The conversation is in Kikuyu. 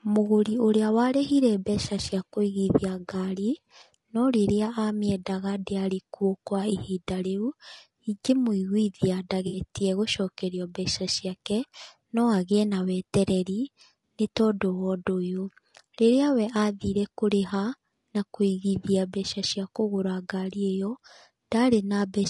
Mũgũri ũrĩa warĩhire mbeca cia kũigithia ngari, no rĩrĩa amĩendaga ndĩarĩkuo kwa ihinda rĩu, ingĩmũiguithia ndagetie gũcokerio mbeca ciake, no agĩe na wetereri nĩ tondũ wa ũndũ ũyũ: rĩrĩa we athire kũrĩha na kũigithia mbeca cia kũgũra ngari ĩyo ndarĩ na mbeca